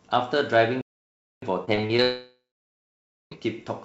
after driving for ten years tip top